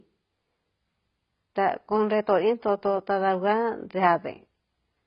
ta konreto iin totó tada nguan nrea deen,